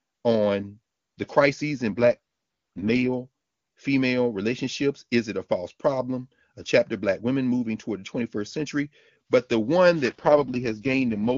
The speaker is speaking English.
on the crises in black male female relationships is it a false problem a chapter black women moving toward the 21st century but the one that probably has gained the most